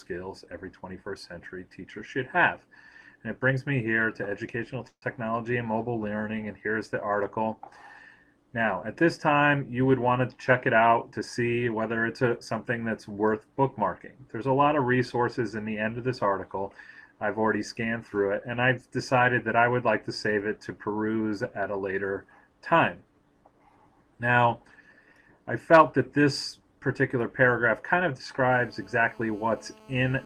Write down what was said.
skills every 21st century teacher should have. And it brings me here to educational technology and mobile learning, and here's the article. Now, at this time, you would want to check it out to see whether it's a, something that's worth bookmarking. There's a lot of resources in the end of this article. I've already scanned through it, and I've decided that I would like to save it to peruse at a later time. Now, I felt that this particular paragraph kind of describes exactly what's in